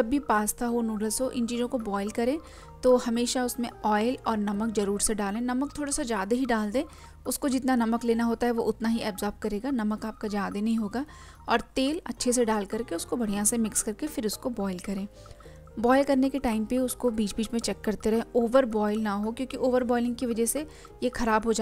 भी पास्ता हो नूडल्स हो इन चीज़ों को बॉईल करें तो हमेशा उसमें ऑयल और नमक ज़रूर से डालें नमक थोड़ा सा ज़्यादा ही डाल दें उसको जितना नमक लेना होता है वो उतना ही एब्जॉर्ब करेगा नमक आपका ज़्यादा नहीं होगा और तेल अच्छे से डाल करके उसको बढ़िया से मिक्स करके फिर उसको बॉयल करें बॉयल करने के टाइम पे उसको बीच बीच में चेक करते रहें ओवर बॉयल ना हो क्योंकि ओवर बॉयलिंग की वजह से ये ख़राब हो